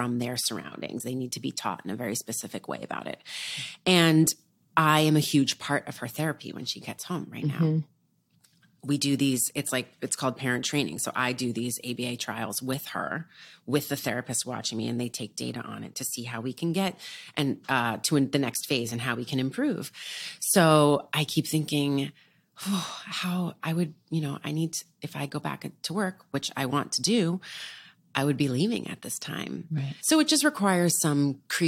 from their surroundings. They need to be taught in a very specific way about it. And I am a huge part of her therapy when she gets home right now. Mm-hmm we do these it's like it's called parent training so i do these aba trials with her with the therapist watching me and they take data on it to see how we can get and uh, to the next phase and how we can improve so i keep thinking oh, how i would you know i need to, if i go back to work which i want to do I would be leaving at this time. Right. So it just requires some